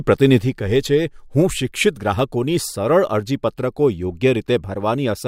પ્રતિનિધિ કહે છે, હું શિક્ષિત ગ્રાહકોની સરળ અરજીપત્રકો યોગ્ય રીતે ભરવાની